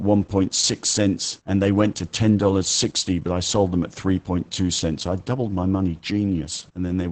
1.6 cents and they went to $10.60, but I sold them at 3.2 cents. I doubled my money, genius. And then they